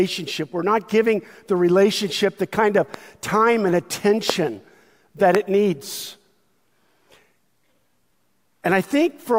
relationship. We're not giving the relationship the kind of time and attention that it needs. And I think for